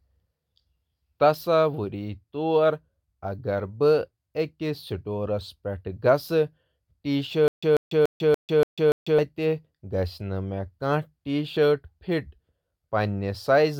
تصور کٔرِو، بہٕ چھُس أکِس سٹورَس منٛز ٹی شرٹ مےٚ چھُنہٕ صحیح سائز